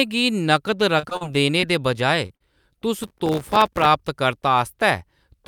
गी नगद रकम देने दे बजाए, तुस तोह्‌‌फा प्राप्तकर्ता आस्तै